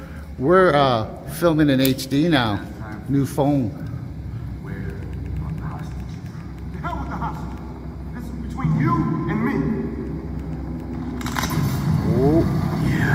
We're uh, filming in HD now. New phone.